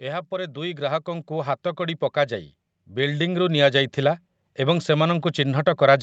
ଏହା ପରେ ଦୁଇ ଗ୍ରାହକଙ୍କୁ ହାତକଡ଼ି ପକାଯାଇ ବିଲ୍ଡିଂରୁ ନିଆଯାଇଥିଲା ଏବଂ ସେମାନଙ୍କୁ ଚିହ୍ନଟ କରାଯାଇ